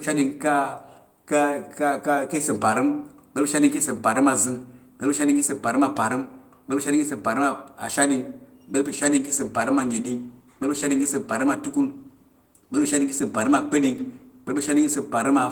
ìshatɗing ka̱ ìsəm parəm. ìgba̱l pa̱ ìshatɗing ka̱ ìsəm parəm azəng. ìgba̱l pa̱ ìshatɗing ka̱ ìsəm parəm aparəm. ìgba̱l pa̱ ìshatɗing ka̱ ìsəm parəm ashatɗing. ìgba̱l pa̱ ìshatɗing ka̱ ìsəm parəm anəɗing. ìgba̱l pa̱ ìshatɗing ka̱ ìsəm parəm atukun. ìgba̱l pa̱ ìshatɗing ka̱ ìsəm parəm akpa̱ɗing. ìgba̱l pa̱ ìshatɗing ka̱ ìsəm parəm